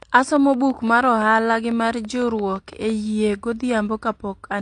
Asomo buk mar ohala gi mar jiurwok e yie godhiambo ka pok